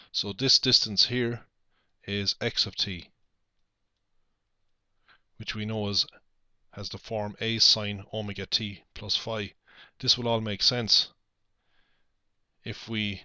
So this distance here is x of t, which we know as has the form a sine omega t plus phi. This will all make sense if we